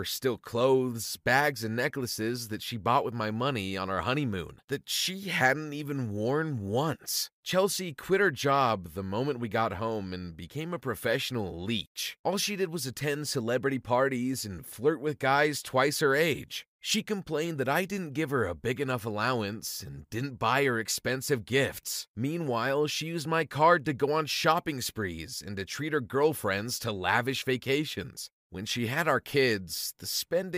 still clothes, bags, and necklaces that she bought with my money on our honeymoon that she hadn't even worn once. Chelsea quit her job the moment we got home and became a professional leech. All she did was attend celebrity parties and flirt with guys twice her age. She complained that I didn't give her a big enough allowance and didn't buy her expensive gifts. Meanwhile, she used my card to go on shopping sprees and to treat her girlfriends to lavish vacations. When she had our kids, the spending